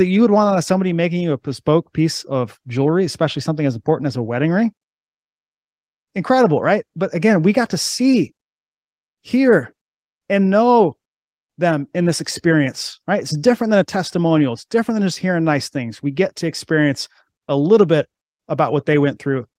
that you would want out of somebody making you a bespoke piece of jewelry, especially something as important as a wedding ring? Incredible, right? But again, we got to see, hear, and know them in this experience, right? It's different than a testimonial. It's different than just hearing nice things. We get to experience a little bit about what they went through.